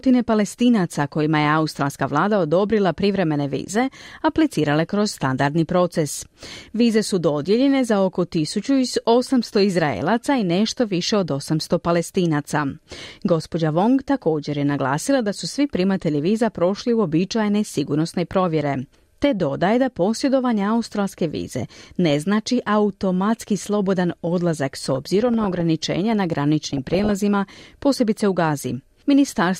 palestinaca kojima je australska vlada odobrila privremene vize aplicirale kroz standardni proces. Vize su dodijeljene za oko 1800 Izraelaca i nešto više od 800 palestinaca. Gospođa Wong također je naglasila da su svi primatelji viza prošli uobičajene sigurnosne provjere te dodaje da posjedovanje australske vize ne znači automatski slobodan odlazak s obzirom na ograničenja na graničnim prijelazima, posebice u Gazi. Ministarstvo